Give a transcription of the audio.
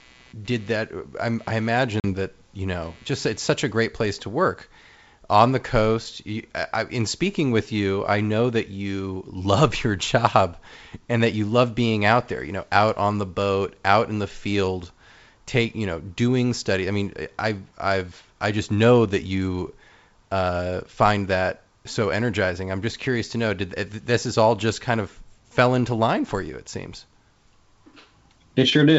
did that? I, I imagine that you know, just it's such a great place to work on the coast. You, I, in speaking with you, I know that you love your job and that you love being out there, you know, out on the boat, out in the field, take, you know, doing study. I mean, I've, I've, I just know that you uh, find that so energizing. I'm just curious to know, did this is all just kind of fell into line for you? It seems. It sure did.